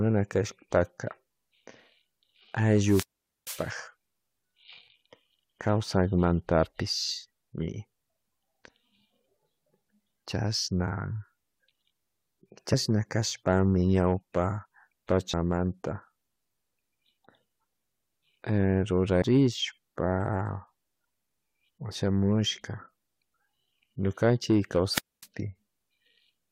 kashpaka ayllu kawsak mantapishmi chashna chashna kashpami ñawpa pachamamanta rurarishpa shamushka ñukanchik kawsaypi